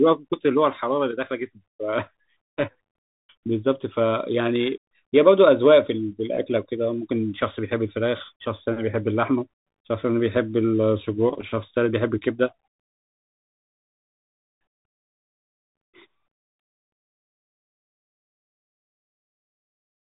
بيقف من كتر اللي هو الحراره اللي داخله جسمك ف- بالظبط فيعني هي برضه اذواق في, ال- في الاكله وكده ممكن شخص بيحب الفراخ شخص تاني بيحب اللحمه شخص تاني بيحب السجق شخص تاني بيحب الكبده